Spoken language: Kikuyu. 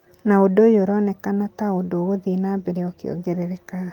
Na ũndũ ũyũ ũronekana ta ũndũ ũgũthiĩ na mbere ũkiongererekaga.